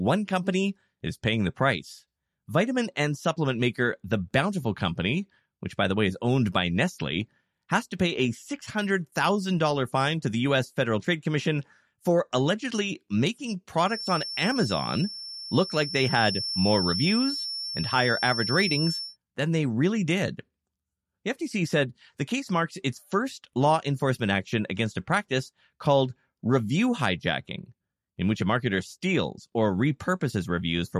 one company is paying the price. Vitamin and supplement maker The Bountiful Company, which by the way is owned by Nestle, has to pay a $600,000 fine to the U.S. Federal Trade Commission for allegedly making products on Amazon look like they had more reviews and higher average ratings than they really did. The FTC said the case marks its first law enforcement action against a practice called review hijacking, in which a marketer steals or repurposes reviews for